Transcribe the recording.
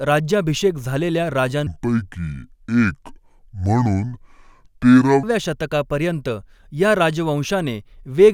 राज्याभिषेक झालेल्या राजांपैकी एक म्हणून, तेराव्या शतकापर्यंत या राजवंशाने